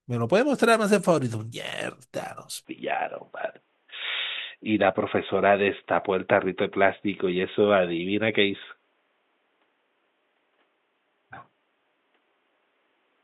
¿Me lo puede mostrar más en favorito? Mierda, nos pillaron, vale. Y la profesora destapó el tarrito de plástico y eso, adivina qué hizo.